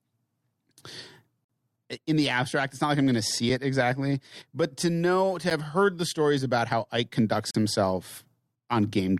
In the abstract, it's not like I'm going to see it exactly, but to know to have heard the stories about how Ike conducts himself on game